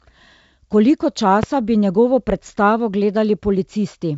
Koliko časa bi njegovo predstavo gledali policisti?